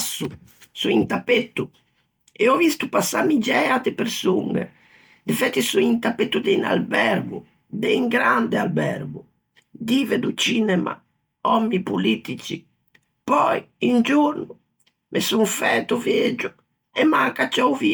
basso, son un tappetto, e ò visto passâ miggiæa de persoñe, de fæti son o tappetto de un albergo, de un grande albergo: dive do cinema, òmmi politici. Pöi un giorno me son fæto vegio, e m'an cacciou via.